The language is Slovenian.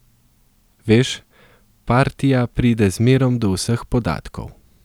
Veš, partija pride zmerom do vseh podatkov.